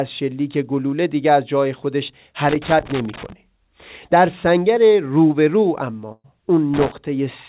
از شلیک گلوله دیگه از جای خودش حرکت نمیکنه. در سنگر روبرو اما اون نقطه